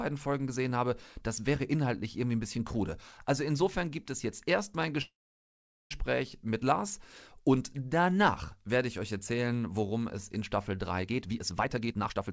beiden Folgen gesehen habe, das wäre inhaltlich irgendwie ein bisschen krude. Also insofern gibt es jetzt erst mein Gespräch mit Lars und danach werde ich euch erzählen, worum es in Staffel 3 geht, wie es weitergeht nach Staffel